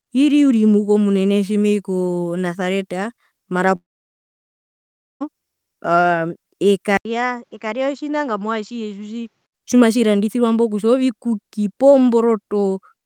hiri uriri muhukomunene tjimei konasareta mara aa ekaria ekaria otjina ngamwa atjihe tjimatjirandisiwa mbo kutja ovikuki poo mboroto